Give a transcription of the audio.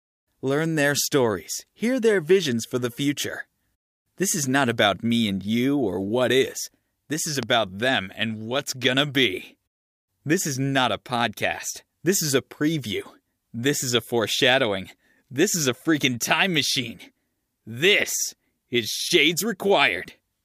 Learn their stories, hear their visions for the future. This is not about me and you or what is. This is about them and what's gonna be. This is not a podcast. This is a preview. This is a foreshadowing. This is a freaking time machine. This is Shades Required.